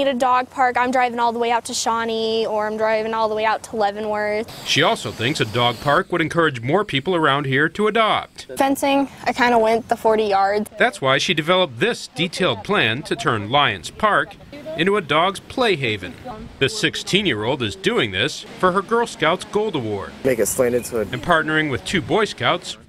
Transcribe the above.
a dog park, I'm driving all the way out to Shawnee or I'm driving all the way out to Leavenworth. She also thinks a dog park would encourage more people around here to adopt. Fencing, I kind of went the 40 yards. That's why she developed this detailed plan to turn Lions Park into a dog's play haven. The 16-year-old is doing this for her Girl Scouts Gold Award. Make it slanted so And partnering with two Boy Scouts